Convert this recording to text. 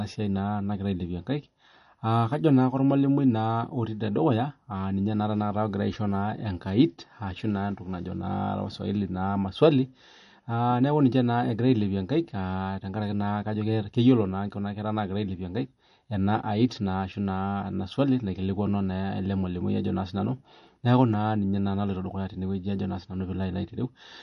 siai naa na nagira ailepie inkaik, kajo naa kormalimua naa otii tedukuya aa ninyee taa tenakata enkait ashu entoki naa najo wa swahili maswali naa neeku ninche egirai naa ailepie inkaik kajo keyiolo naa kuna kera naa nagira ailepie inkaik ena iat ashu [cs[ swali naikilikuanu ele malimui ajo sii nanu. Neeku ninye naa naloito dukuya teneweji ajo sii nanu peei loo ayolou.